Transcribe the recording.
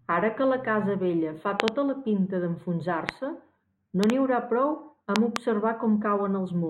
Ara que la casa vella fa tota la pinta d'enfonsar-se, no n'hi haurà prou amb observar com cauen els